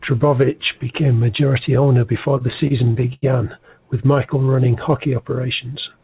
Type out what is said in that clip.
Trbovich became majority owner before the season began, with Michel running hockey operations.